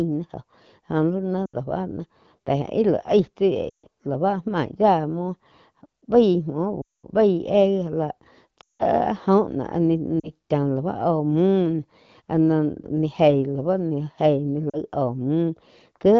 náh joh nii ná la báh ih la iag tsi lá bá maig ya muo baig muo baig éh gi já láh áh joh noh áh ni-ni chá lau oh mu áh ni gei lau ni geih ni laig oh muh kieh